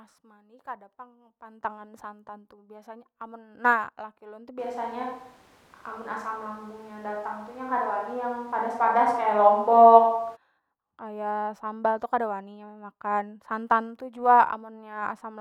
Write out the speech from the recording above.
asma ni kada pang pantangan santan tu biasanya amun na laki ulun tu biasanya amun asam lambung nya datang tu inya kada wani yang padas- padas kaya lombok kaya sambal tu kada wani inya memakan. Santan tu jua amunnya asam